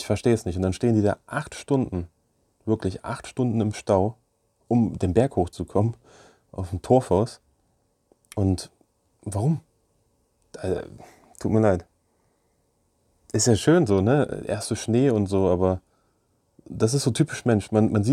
verstehe es nicht. Und dann stehen die da acht Stunden, wirklich acht Stunden im Stau, um den Berg hochzukommen, auf dem Torfhaus. Und warum? Also, tut mir leid. Ist ja schön so, ne? Erste Schnee und so, aber das ist so typisch Mensch. Man, man sieht